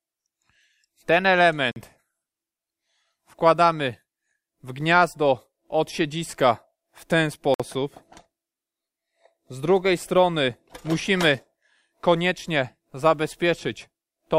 Ten element wkładamy w gniazdo od siedziska w ten sposób. Z drugiej strony musimy koniecznie zabezpieczyć tą